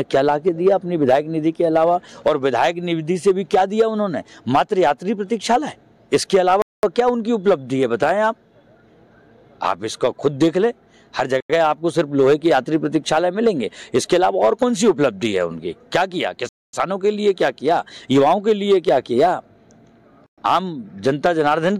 क्या ला के दिया अपनी विधायक निधि के अलावा और विधायक निधि से भी क्या दिया उन्होंने मात्र यात्री प्रतीक्षालय इसके अलावा क्या उनकी उपलब्धि है बताएं आप आप इसको खुद देख ले हर जगह आपको सिर्फ लोहे की यात्री प्रतीक्षालय मिलेंगे इसके अलावा और कौन सी उपलब्धि है उनकी क्या किया किसानों के लिए क्या किया युवाओं के लिए क्या किया आम जनता जनार्दन